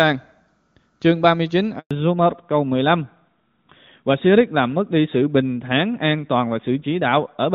ràng. Chương 39 Az-Zumar câu 15 Và Shirik làm mất đi sự bình thản, an toàn và sự chỉ đạo ở